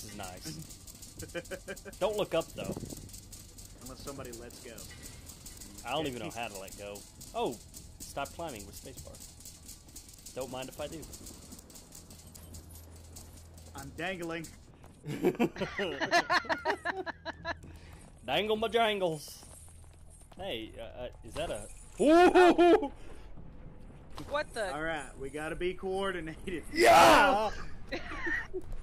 is nice. don't look up though. Unless somebody lets go. I don't yeah, even know how to let go. Oh, stop climbing with spacebar. Don't mind if I do. I'm dangling. Dangle my jangles. Hey, uh, uh, is that a? Ooh! What the? All right, we gotta be coordinated. Yeah.